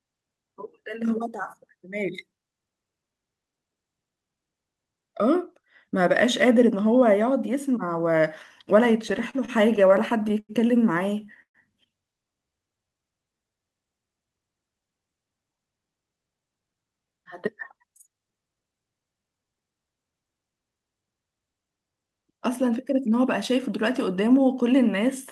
هو ده اللي هو تعب في الدماغ اه ما بقاش قادر ان هو يقعد يسمع و... ولا يتشرح له حاجة ولا حد يتكلم معاه اصلا فكره ان هو بقى شايف دلوقتي قدامه كل الناس